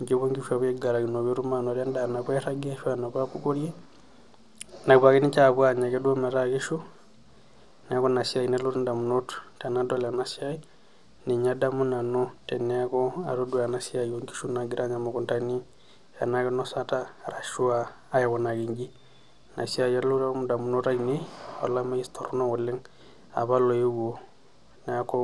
ninye epuo nkishu aigarakino peyie etum endaa napuo airagie ,nepuo ake ninche anya duo metaa kishu, neeku ina siai nalotu ndamunot tenadol ena siai nkishu naagira aanya mukuntani ena kinosata ashua aikunaki inji, ina siai nalotu ndamunot ainei olameyu toronok oleng apa loyeuo neeku